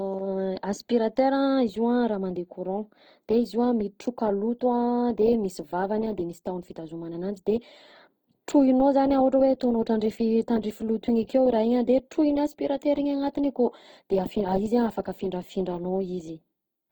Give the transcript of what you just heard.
Aspiratera: izy io a raha mandeha courant, de izy io a mitroka loto a, de misy vavany a de misy tahony fitazomana ananjy de trohinao zany a ohatra hoe ataonao trandrify tandrify loto igny akeo raha igny a de trohin'ny aspiratera igny agnatiny akao; de afi- izy a afaka afindrafindranao izy.